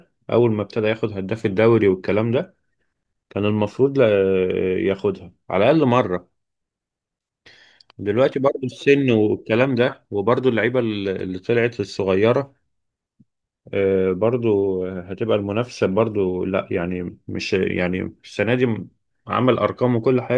أول ما ابتدى ياخد هداف الدوري والكلام ده كان المفروض لا- ياخدها على الأقل مرة دلوقتي برضو السن والكلام ده وبرضو اللعيبة اللي اللي طلعت الصغيرة آه، برضو هتبقى المنافسة برضو لا يعني مش يعني السنة دي عمل أرقام وكل حاجة